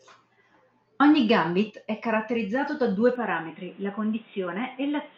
Ogni Gambit è caratterizzato da due parametri: la condizione e